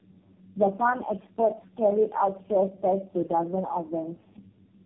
the fund experts carried out stress tests to dozen of banks